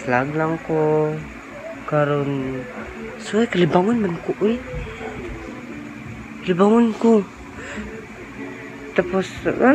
nag-vlog lang ko karon so kalibangon man ko eh kalibangon ko tapos, ano,